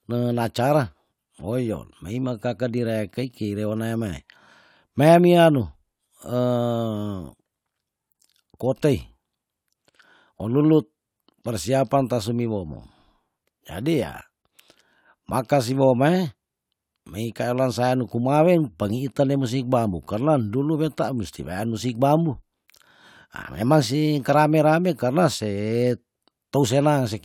ne nacara ohiyon meimekake dire keiki rewonae mei meimi anu kotei olulut persiapan ta sumiwomo jadi yah makasimo mei wei kaalaa sanu kumaweng pengiitane musik bambu karna dulu weta musti wean musik bambu ah memang si kerame rame karna se tou senang si